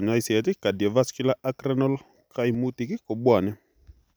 kanyoiseet cardiovascular ak renal kaimutik kobwonee